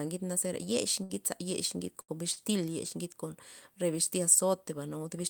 ngid zera yex ngid yex ngid kon bixtil yex ngid kon re bixtya zoteba o na kon